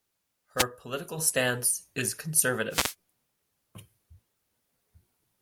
Her political stance is conservative.